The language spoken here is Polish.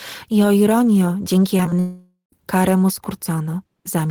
I o ironio, dzięki amnestii, karę mu skrócono, zamiast